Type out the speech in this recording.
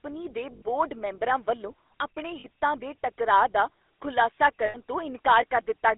company ਦੇ board ਮੈਂਬਰਾਂ ਵੱਲੋਂ ਆਪਣੇ ਹਿੱਤਾਂ ਦੇ ਟਕਰਾਅ ਦਾ ਖੁਲਾਸਾ ਕਰਨ ਤੋਂ ਇਨਕਾਰ ਕਰ ਦਿੱਤਾ